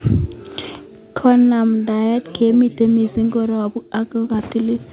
Kanamndaet komitei missing koroboni ak kokaitit